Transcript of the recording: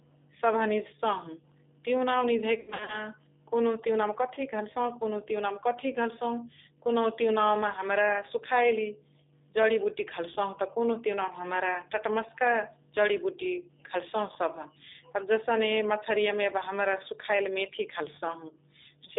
सभ त निझ्सहु बणसहु खेसहु पिसहु यब कुनुहु जसने यब दलियामा छौकके